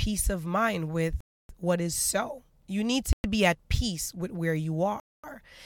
peace of mind with what is so. You need to be at peace with where you are.